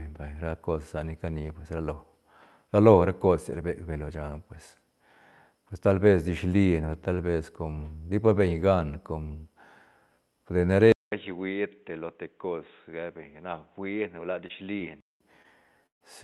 beñ vay ra cos sani cania vay ralo- ralo ra cose rbec beñ lo shan pues- pues tal ves dishline o talves com dipa beñ gan com de nare cai iuhia te lo te cos ge beñ na fuiane o na dishline